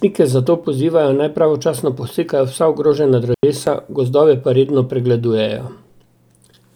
Lastnike zato pozivajo, naj pravočasno posekajo vsa ogrožena drevesa, gozdove pa redno pregledujejo.